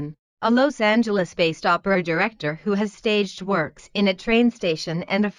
a Los Angeles-based opera director who has staged works in a train station and a